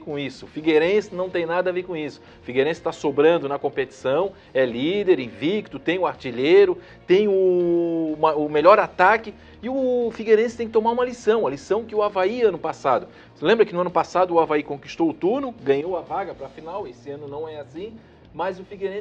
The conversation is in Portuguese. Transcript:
com isso. O Figueirense não tem nada a ver com isso. O Figueirense está sobrando na competição, é líder, invicto, tem o artilheiro, tem o, uma, o melhor ataque. E o Figueirense tem que tomar uma lição, a lição que o Havaí ano passado. Você lembra que no ano passado o Havaí conquistou o turno, ganhou a vaga para a final, esse ano não é assim mas o Figueirense